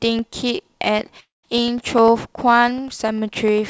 meeting Kit At Yin Kuan Cemetery